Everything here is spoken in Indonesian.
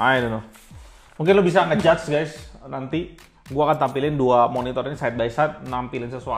I don't know. Mungkin lo bisa ngejudge guys nanti gue akan tampilin dua monitor ini side by side nampilin sesuatu